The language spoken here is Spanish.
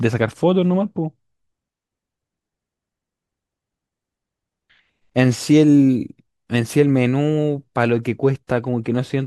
de sacar fotos nomás, po. En sí el, en sí el menú, para lo que cuesta, como que no siento